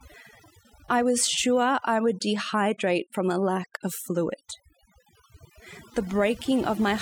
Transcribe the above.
I was sure I would dehydrate from a lack of fluid. The breaking of my